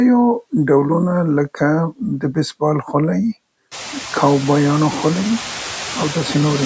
ډولنه لکه د بیس بال خولۍ، د کوبایانو خولۍ او داسې نورې.